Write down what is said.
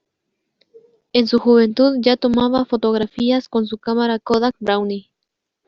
En su juventud ya tomaba fotografías con su cámara Kodak Brownie.